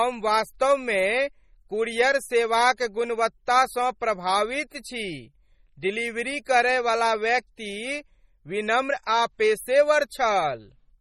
हम वास्तवमे कूरियर सेवाक गुणवत्तासँ प्रभावित छी। डिलीवरी करयवला व्यक्ति विनम्र आ पेशेवर छल।